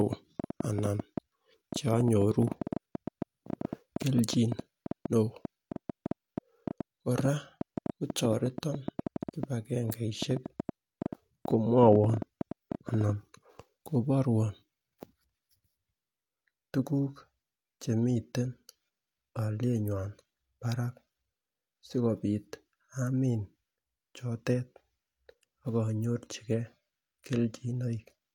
ana chekonyoru keljin neo. Koraa kotoreti kipagengeishek koborwon tukuk chemiten olienywan barak sikopit amin chotet ak inyorchigee keljinoik